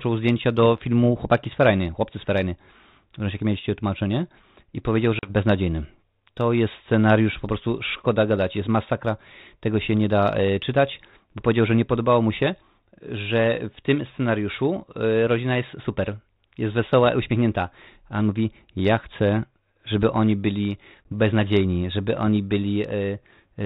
zdjęcia do filmu Chłopaki z Ferajny, Chłopcy z Ferajny, że jakie mieliście tłumaczenie, i powiedział, że beznadziejny. To jest scenariusz, po prostu szkoda gadać, jest masakra, tego się nie da e, czytać, bo powiedział, że nie podobało mu się, że w tym scenariuszu e, rodzina jest super, jest wesoła i uśmiechnięta. A on mówi, ja chcę żeby oni byli beznadziejni, żeby oni byli e, e,